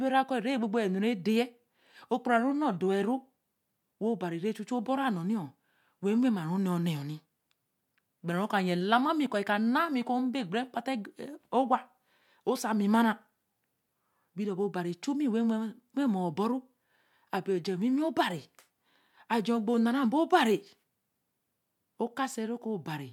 ko re gbobo enu re daē okpranu nno doiru obari re chu chu obōo ra n̄noni oō we mema echu nno ne oni bere aye lamami ko eka naā mi ko nde bere kpala owa osa ami marāa birebo bari chu mmi wewe we moboru abejenwiwi obari aje obo nnara bo bari okase nru obari